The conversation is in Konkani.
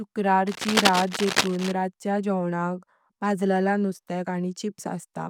शूरार ची रात जेऊन रातच्या जोवनाक भाजल्ला नुस्त्याक आनी चिप्स असतात।